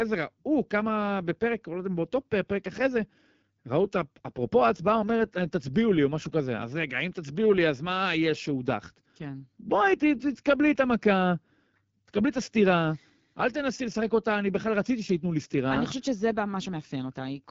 זה ראו כמה בפרק, לא יודע, באותו פרק אחרי זה, ראו את אפרופו ההצבעה אומרת, אה, תצביעו לי או משהו כזה. אז רגע, אם תצביעו לי, אז מה יהיה שהודחת? כן. בואי, תקבלי את המכה, תקבלי את הסתירה. אל תנסי לשחק אותה, אני בכלל רציתי שייתנו לי סטירה. אני חושבת שזה מה שמאפיין אותה, היא